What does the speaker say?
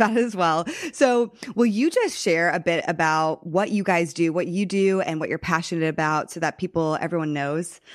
about it as well. So, will you just share a bit about what you guys do, what you do, and what you're passionate about so that people, everyone knows?